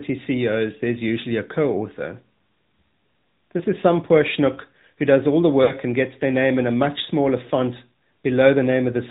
CEOs, there's usually a co author. This is some poor schnook who does all the work and gets their name in a much smaller font below the name of the